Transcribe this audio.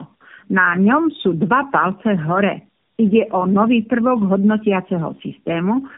Na ňom sú dva palce hore. Ide o nový prvok hodnotiaceho systému,